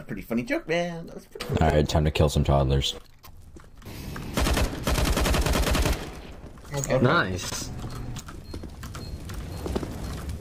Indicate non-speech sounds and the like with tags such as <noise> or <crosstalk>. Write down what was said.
a pretty funny joke, man. That was pretty funny. Alright, time to kill some toddlers. Okay. Nice. <laughs>